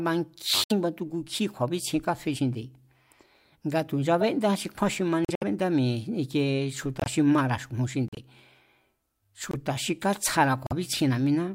kámankjín, matu jku kjí kju̱a̱bintsjien kafe xi nde̱ nga tu̱ nchabéndá xi kjúán xi mani nchábéndá mi̱e̱ ikiee chju̱ta̱ xi mara̱ xu̱ju̱n xi nde̱, chju̱ta̱ xi kátsjara̱ kju̱a̱bítsjien na̱'miná,